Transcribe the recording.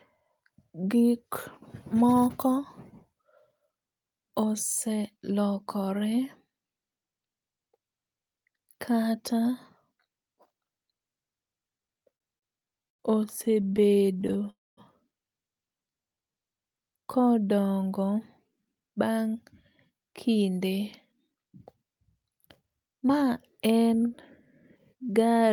Gik moko oselokore kata osebedo kodongo bang' kinde. Ma en gari